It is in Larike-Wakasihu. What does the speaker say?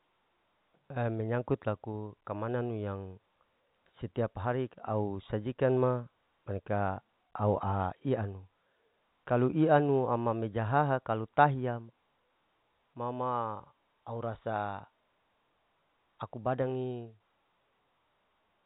E'menyangkut laku kamananu yang stiap hari au sajikan ma mereka au a ianu, kalu ianu ama meja haha kalu tahiya ma ma au rasa aku badang i,